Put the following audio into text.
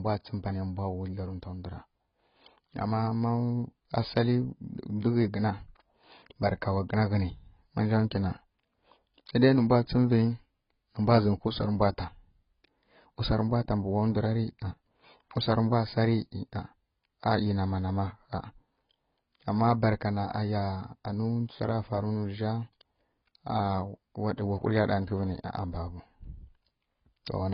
pane mbwa wu dlaruntwa ndwura ama ma asali ndwughi gǝna barka wa gǝna kǝni ma nja nkwina se ne mbwa tsǝmǝvi nǝmbwa zǝmǝ wsa zǝmi wu wsa rǝmbwa zǝm mbe wu ndwurari e wu wsa ri mbwa sa ri e, ah eh nama nama ama barkana ayah ani wsa ra fatru nǝ ndwuzja wa whurǝya ɗatǝghǝvi ni aˈa babu to mana